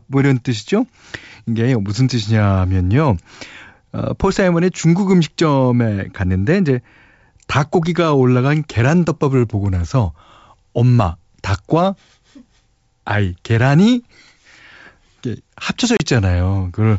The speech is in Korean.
뭐 이런 뜻이죠. 이게 무슨 뜻이냐면요. 어, 폴 사이먼의 중국 음식점에 갔는데 이제 닭고기가 올라간 계란덮밥을 보고 나서 엄마 닭과 아이 계란이 합쳐져 있잖아요. 그걸